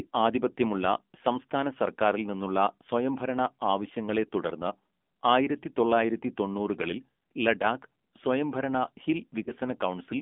ആധിപത്യമുള്ള സംസ്ഥാന സർക്കാറിൽ നിന്നുള്ള സ്വയംഭരണ ആവശ്യങ്ങളെ തുടർന്ന്, ആയിരത്തി തൊള്ളായിരത്തി തൊണ്ണൂറുകളിൽ ലഡാക്ക് സ്വയംഭരണ ഹിൽ വികസന കൗൺസിൽ